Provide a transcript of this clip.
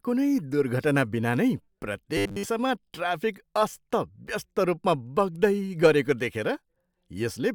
कुनै दुर्घटनाबिना नै प्रत्येक दिशामा ट्राफिक अस्तव्यस्त रूपमा बग्दै गरेको देखेर यसले